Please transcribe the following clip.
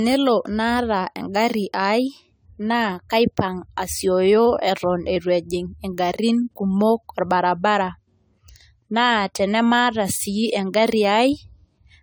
Tenelo naata engari ai naa kaipang asioyo eton eitu ejing ingarin kumok orbaribara , naa tenemaata sii engari ai